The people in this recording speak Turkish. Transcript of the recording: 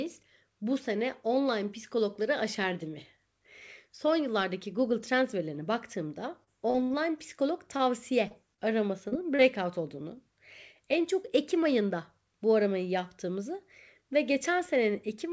bu sene online psikologları aşerdi mi? Son yıllardaki Google Trends verilerine baktığımda online psikolog tavsiye aramasının breakout olduğunu, en çok Ekim ayında bu aramayı yaptığımızı ve geçen senenin Ekim